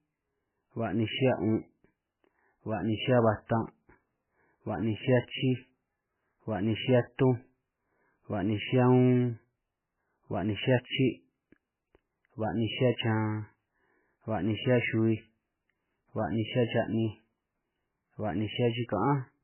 ba'ninj xihia 'un', ba'ninj xihia batan', ba'ninj xihia chij, ba'ninj xia tunj, ba'ninj xihia uun, ba'ninj xihia chi', ba'ninj xihia chan, ba'ninj xihia chuhuij, ba'ninj xihia cha'ninj, ba'ninj xihia chikaanj,